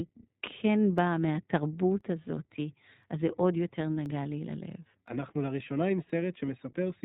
כן באה מהתרבות הזאת, אז זה עוד יותר נגע לי ללב. אנחנו לראשונה עם סרט שמספר